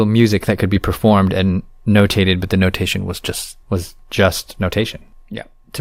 music that could be performed and notated, but the notation was just was just notation. Yeah. To